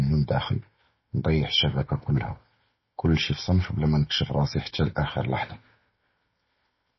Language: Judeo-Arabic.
מִן דַּاخְל, נִטִּיח אִל-שַּׁבְּקָה כּוּלָּה, כֹּל שִי פִי סְמְט וּבְּלַא מַנְקַשֵּף רַאסִי חַתִּי לְאַחַר לַחַזַה.